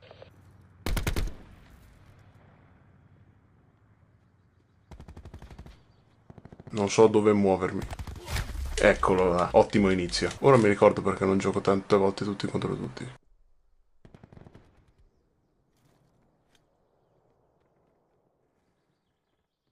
Non so dove muovermi. Eccolo là, ottimo inizio. Ora mi ricordo perché non gioco tante volte tutti contro tutti.